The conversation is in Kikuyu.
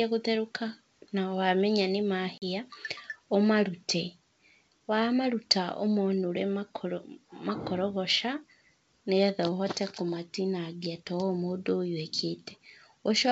gũtherũka, na wamenya nĩmahĩa, ũmarute. Wamaruta ũmonũre makoro makorogoca, nĩgetha ũhote kũmatinangia ta ũũ mũndũ ũyũ ekĩte. Ũcoke